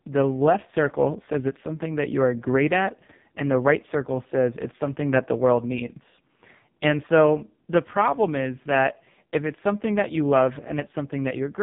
The left circle says it's something that you are great at. And the right circle says it's something that the world needs. And so the problem is that if it's something that you love and it's something that you're